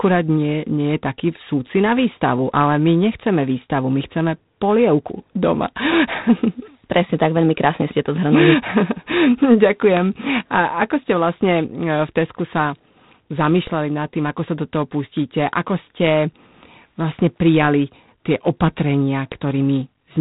akurát nie, nie je taký v súci na výstavu, ale my nechceme výstavu, my chceme polievku doma. Presne tak, veľmi krásne ste to zhrnuli. Ďakujem. A ako ste vlastne e, v Tesku sa zamýšľali nad tým, ako sa do toho pustíte, ako ste vlastne prijali tie opatrenia, ktorými